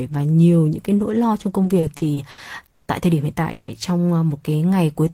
và nhiều những cái nỗi lo trong công việc thì tại thời điểm hiện tại trong uh, một cái ngày cuối